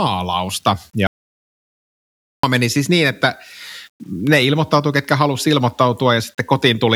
maalausta ja meni siis niin, että ne ilmoittautui, ketkä halusivat ilmoittautua ja sitten kotiin tuli